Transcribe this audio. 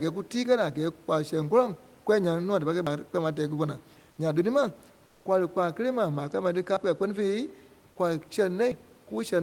kɛ́ɛ kú tii kɛ́ la kɛɛ kwa sɛŋ kɔ́lɔŋ kùwɔ nyaŋ nua da pai kɛ̀ gba kùmaa tɛɛ kupɔ́ naa. Nyaŋ lónii maa kwa li kwaa kélee maa, mai kɛ́ maa káa kwa. Kpɛ́ni fêi kwa sɛŋ lɛ̂ ku sɛŋ